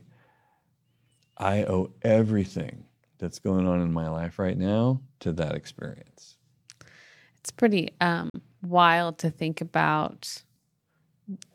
I owe everything that's going on in my life right now to that experience. It's pretty um, wild to think about